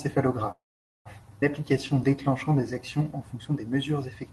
application déclenchant des actions en fonction des mesures effectuées.